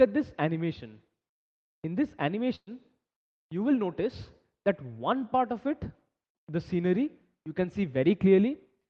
at this animation. In this animation, you will notice that one part of it, the scenery, you can see very clearly